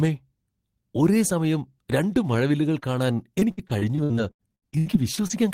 ഒരേസമയം രണ്ട് മഴവില്ലുകൾ കാണാൻ എനിക്ക് കഴിഞ്ഞുവെന്ന് എനിക്ക് വിശ്വസിക്കാൻ